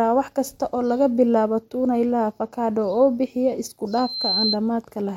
karaa wax kasta oo laga bilaabo tuna ilaa avokado, oo bixiya isku-dhafka aan dhammaadka